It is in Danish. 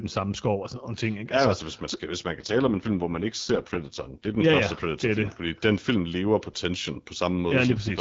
den samme skov og sådan nogle ting. Ikke? Altså, ja, altså hvis man, skal, hvis man kan tale om en film, hvor man ikke ser Predatoren, det er den ja, første ja, Predator-film, det det. fordi den film lever på tension på samme måde, ja, som præcis. den